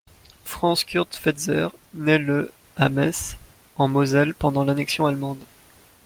Franz Curt Fetzer naît le à Metz, en Moselle pendant l’annexion allemande.